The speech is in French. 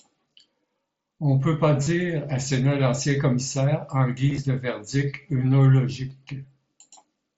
on peut pas dire, asséna l’ancien commissaire en guise de verdict œnologique.